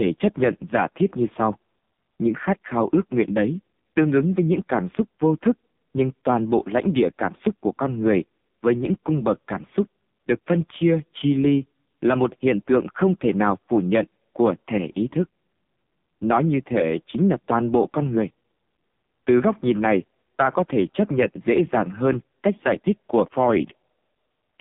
chấp nhận giả thiết như sau những khát khao ước nguyện đấy tương ứng với những cảm xúc vô thức nhưng toàn bộ lãnh địa cảm xúc của con người với những cung bậc cảm xúc được phân chia chi ly là một hiện tượng không thể nào phủ nhận của thể ý thức nói như thể chính là toàn bộ con người từ góc nhìn này ta có thể chấp nhận dễ dàng hơn cách giải thích của freud